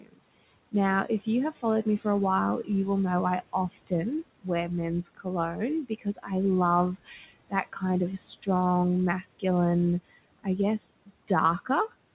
Now, if you have followed me for a while, you will know I often wear men's cologne because I love that kind of strong, masculine, I guess, darker